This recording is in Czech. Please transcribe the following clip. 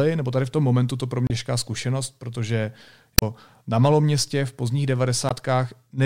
nebo tady v tom momentu, to pro mě těžká zkušenost, protože jako na malom městě v pozdních devadesátkách